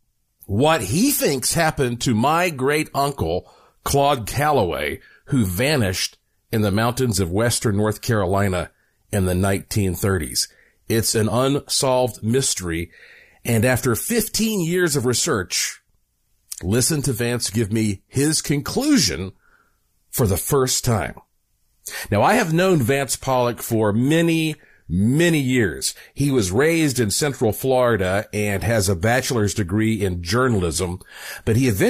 what he thinks happened to my great uncle, Claude Calloway, who vanished in the mountains of Western North Carolina in the 1930s. It's an unsolved mystery. And after 15 years of research, listen to Vance give me his conclusion for the first time. Now, I have known Vance Pollock for many, many years. He was raised in Central Florida and has a bachelor's degree in journalism, but he